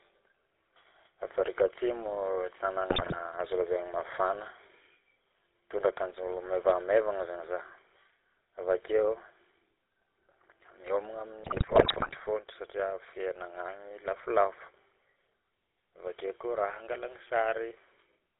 afrika atsimo tanagna lazaigny mafana mitondra akanjo maivamaivagna zaho avakeo miomagna aminy vila fotrifotry satria fiaianagna agny lafolafo avakeo koa raha angalagna sary